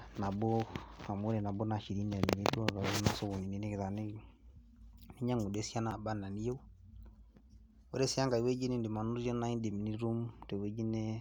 nabo nikitaaniki. ninyiangu duo esiana naba anaa eniyieu. Ore sii enkae wueji nidim anotie naa itum te wueji